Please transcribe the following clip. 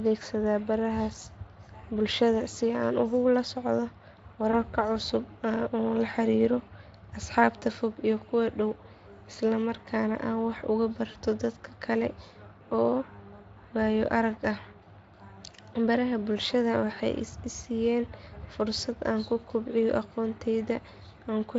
adeegsadaa barahaas bulshada si aan ula socdo wararka cusub, aan ula xiriiro asxaabta fog iyo kuwa dhow, isla markaana aan wax uga barto dad kale oo waayo arag ah. Baraha bulshada waxay i siiyeen fursad aan ku kobciyo aqoontayda, aan ku